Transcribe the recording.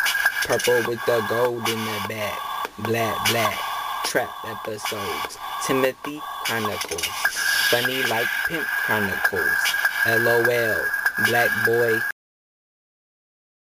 Purple with the gold in the back. Black, black. Trap episodes. Timothy Chronicles. Funny like Pimp Chronicles. LOL. Black boy,